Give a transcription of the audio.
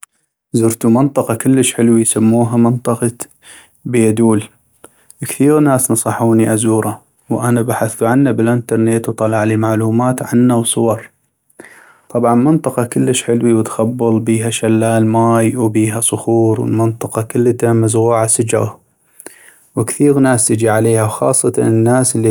زرتو منطقة كلش حلوي يسموها منطقة بيدول ، كثيغ ناس نصحوني أزوره ، وانا بحثتو عنا بالانترنت وطلعلي معلومات عنا وصور ، طبعا منطقة كلش حلوي وتخبل ، بيها شلال ماي وبيها صخور و المنطقة كلتا مزغوعا سجغ ، وكثيغ ناس تجي عليها وخاصة الناس اللي